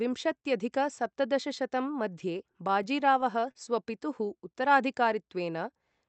विंशत्यधिक सप्तदशशतं मध्ये बाजीरावः स्वपितुः उत्तराधिकारित्वेन,